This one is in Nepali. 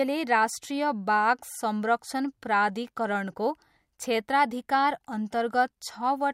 राष्ट्रिय बाघ संरक्षण प्राधिकरणको क्षेत्राधिकारअन्तर्गत छवटा